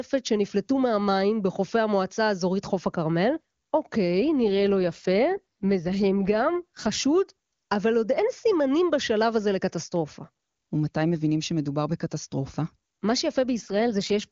זפת שנפלטו מהמים בחופי המועצה האזורית חוף הכרמל. אוקיי, נראה לו לא יפה, מזהים גם, חשוד, אבל עוד אין סימנים בשלב הזה לקטסטרופה. ומתי מבינים שמדובר בקטסטרופה? מה שיפה בישראל זה שיש